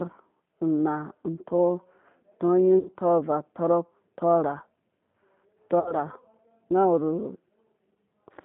unaa untɔɔ tɔnyin tɔvaa tɔrɔk tɔrha